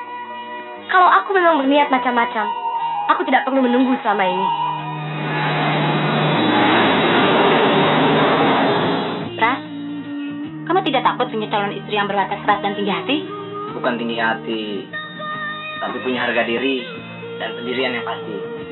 Kalau aku memang berniat macam-macam, aku tidak perlu menunggu selama ini. Pras, kamu tidak takut punya calon istri yang berwatak keras dan tinggi hati? Bukan tinggi hati, tapi punya harga diri dan pendirian yang pasti.